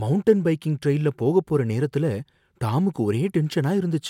Mountain biking ட்ரெயில்ல போகப் போற நேரத்துல டாமுக்கு ஒரே டென்ஷனா இருந்துச்சு.